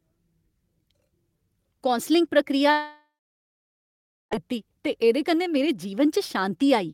Counselling प्रक्रिया दित्ती ते एह्दे कन्नै मेरे जीवन च शांती आई।